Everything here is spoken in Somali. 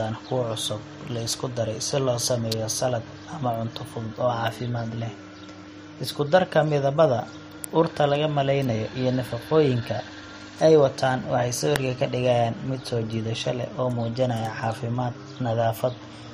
kuwo cusub, la isku daray si loo sameeyo salad ama cunto fudud oo caafimaad leh. Isku darka midabada, urta laga maleynayo, iyo nafaqooyinka ay wataan waxay sawirka ka dhigayaan mid soo jiidasho leh oo muujinaya caafimaad, nadaafad,